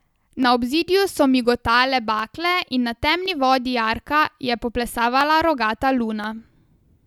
Na obzidju so migotale bakle in na temni vodi jarka je poplesavala rogata luna.